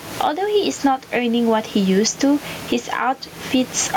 although he is not earning what he used to his outfits